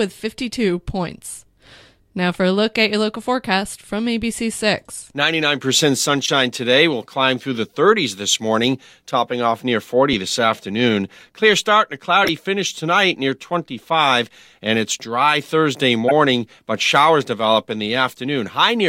with 52 points. Now for a look at your local forecast from ABC6. 99% sunshine today will climb through the 30s this morning, topping off near 40 this afternoon. Clear start and a cloudy finish tonight near 25, and it's dry Thursday morning, but showers develop in the afternoon. High near